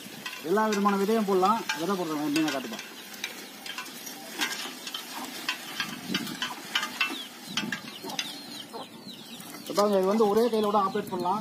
எல்லா விதமான விதையும் போடலாம் விதை போடுறோம் எப்படின்னு காட்டுப்பா இப்போ இது வந்து ஒரே கையில கூட ஆப்ரேட் பண்ணலாம்